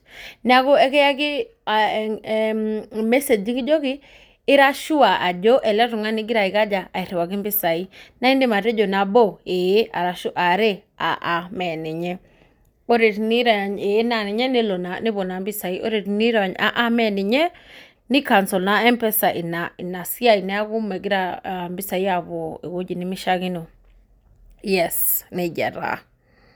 neeku ekiyaki ormesej nikijoki ira sure ajo ele tungani ingira airiwaki mpisai naa indim atejio nabo eeh orashu are aa mee ninye ,ore tenirony nabo ee nepuo mpisai ore tenirony aa mee ninye nicancel naa empesa ina siai neeku negira mpisai apuo eweji nemishaakino.